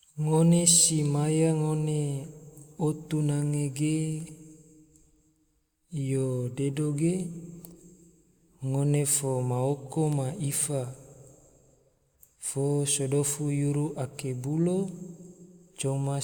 Ngone si maya ngone otu nange ge yo dedo ge, ngone fo ma oko ma ifa, fo so dofu yuru ake bulo, coma